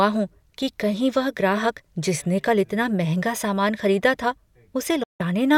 हूँ कि कहीं वह ग्राहक, जिसने कल इतना महंगा सामान खरीदा था, उसे लौटाने न